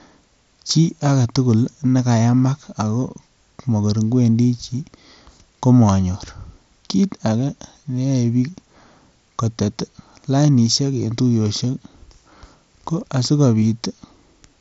che agetugul ne kayamak ago magor ingwendi chi komanyor. Kit age neyoe biik kotet lainisiek eng tuiyosiek ko asigopit